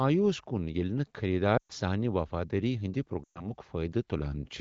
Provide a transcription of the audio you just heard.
مایوس کٗن ییٚلہ نہٕ خریٖدار سانہ وفادٲری ہندِ پروگرامٗک فٲیدٕ تٗلان چھ